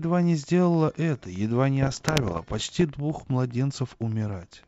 едва не сделала это, едва не оставила почти двух младенцев умирать.